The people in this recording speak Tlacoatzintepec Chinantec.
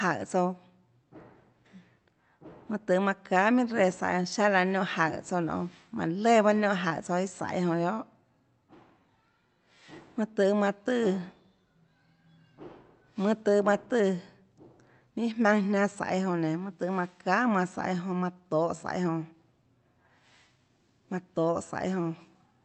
jaùhå tsouã mønâ tøhê manã çahà minhà reã saiê jonãsiáhã laã niónhã jaùhå tsouã nionê mánhå léã bahâ niónhã jaùhå tsouã iâ saiê jonã guiohà mønâ tøhê manã tùã mønâ tøhê manã tùãminhà jmaønâ jnianâ saiê jonã nénå tøhê manã çahà manã saiê jonãjonã manã tohå saiê jonã manã tohå saiê jonã